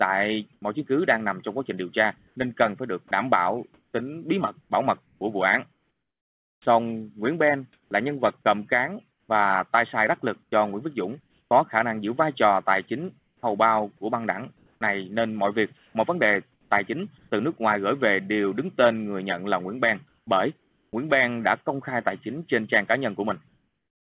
tại mọi chứng cứ đang nằm trong quá trình điều tra nên cần phải được đảm bảo tính bí mật, bảo mật của vụ án. Song Nguyễn Ben là nhân vật cầm cán và tay sai đắc lực cho Nguyễn Viết Dũng có khả năng giữ vai trò tài chính hầu bao của băng đảng này nên mọi việc, mọi vấn đề tài chính từ nước ngoài gửi về đều đứng tên người nhận là Nguyễn Ben bởi Nguyễn Ben đã công khai tài chính trên trang cá nhân của mình